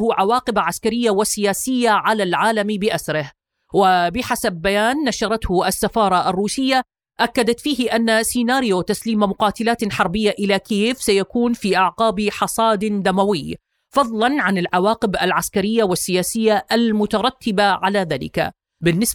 له عواقب عسكرية وسياسية على العالم بأسره وبحسب بيان نشرته السفارة الروسية أكدت فيه أن سيناريو تسليم مقاتلات حربية إلى كييف سيكون في أعقاب حصاد دموي فضلا عن العواقب العسكرية والسياسية المترتبة على ذلك بالنسبة